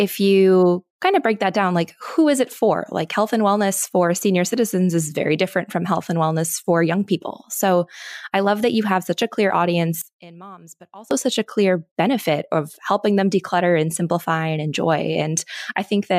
if you kind of break that down like who is it for like health and wellness for senior citizens is very different from health and wellness for young people so i love that you have such a clear audience in moms but also such a clear benefit of helping them declutter and simplify and enjoy and i think